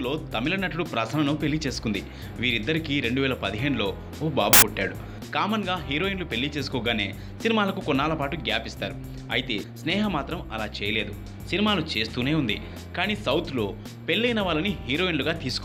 తమిళ నటుడు ప్రసన్నను పెళ్లి చేసుకుంది వీరిద్దరికీ రెండు వేల పదిహేనులో ఓ బాబు పుట్టాడు కామన్గా హీరోయిన్లు పెళ్లి చేసుకోగానే సినిమాలకు కొన్నాళ్ళ పాటు గ్యాప్ ఇస్తారు అయితే స్నేహ మాత్రం అలా చేయలేదు సినిమాలు చేస్తూనే ఉంది కానీ సౌత్లో పెళ్ళైన వాళ్ళని హీరోయిన్లుగా తీసుకోరు